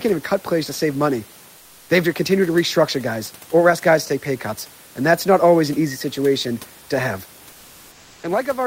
can't even cut plays to save money. They have to continue to restructure guys or ask guys to take pay cuts. And that's not always an easy situation to have. And like I've